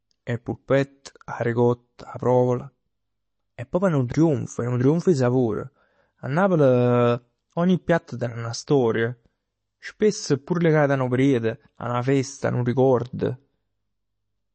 'e purpett 'a ricotta, 'a provola. È proprj nu trionf, è nu trionf 'e sapor. 'A Napl ogni piatto ten 'na storia. Spesso è pur legato a nu periodo, a 'na fest, a nu ricord.